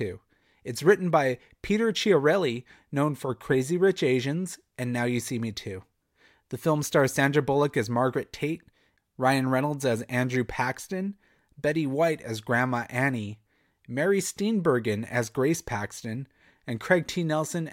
2. It's written by Peter Chiarelli, known for Crazy Rich Asians and Now You See Me Too. The film stars Sandra Bullock as Margaret Tate, Ryan Reynolds as Andrew Paxton, Betty White as Grandma Annie, Mary Steenburgen as Grace Paxton, and Craig T. Nelson